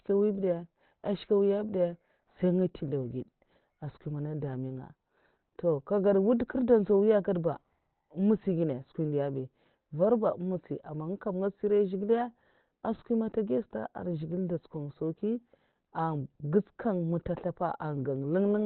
nshkè mwi bèda anshk mwiya mbudè sai ngè ntè nlèw ngèd skwin damiyè nga, toh nkagwod mwud nkèr nda nzau mwi ngada um mtsiy ngènna skwin ndiya mvar ba mètsinngana aman nga nkèm nga ntsiri n zhigilè an skwi nman ntè giyan' sata arai ndè ntsukgwan sauki anghiskan ntèzlan ba an ngwon nlèn'nlèn